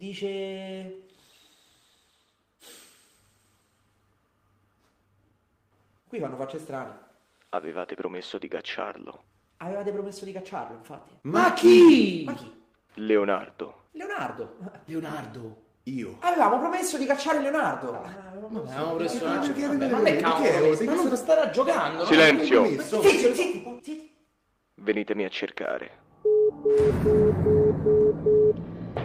dice... Qui fanno facce strane. Avevate promesso di cacciarlo. Avevate promesso di cacciarlo, infatti. Ma chi? Ma chi? Leonardo. Leonardo. Leonardo. Io. Avevamo promesso di cacciare Leonardo. Ah, ma avevamo promesso di cacciare Leonardo. Ma che cavolo? Ma non starà giocando. Silenzio. Zitti, zitti, zitti. Venitemi a cercare.